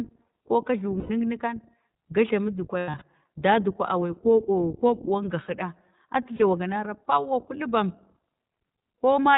ko kajluwan nəknəkan gajlamudu kwaya, dadgwan ko aiwai kobuwa or kobuwan gahida ato glawaga nara pauwa kullu bam, ko